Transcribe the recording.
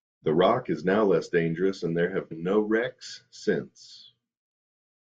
The rock is now less dangerous and there have been no wrecks since.